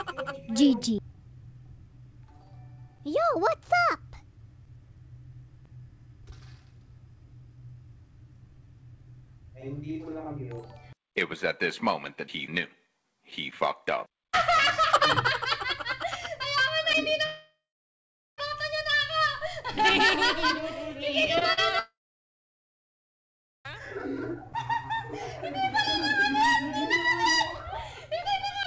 GG. Yo, what's up? It was at this moment that he knew. He fucked up. na hindi na ako. Hindi ko na Hindi pa lang